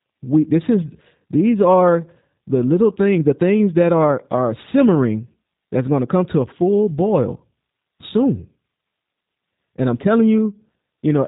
We this is these are the little things, the things that are are simmering that's going to come to a full boil soon. And I'm telling you, you know,